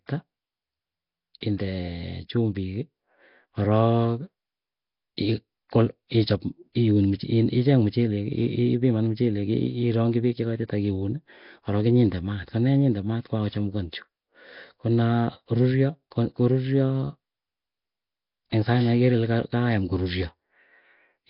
indee chumbiki korooki ko ichop iun icheng muchelek ipiman muchelek. Irongchi peek chekaiti akiuni korok inyinde maat. Konenyinde maat kokakochamukanchu kona ruryo koruryo eng sait naikere ile kayam koruryo.